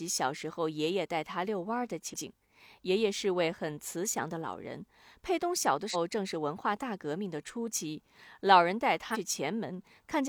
小时候爷爷带他遛弯的情景。爷爷是位很慈祥的老人。佩东小的候正是文化大革命的初期，老人带他去前门，看